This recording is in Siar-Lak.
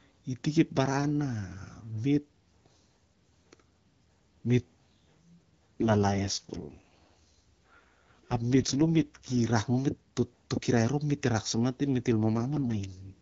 Itik ep baran na et lalaes ap met saloh met kirak a sur to kirai rop met el mamam an main.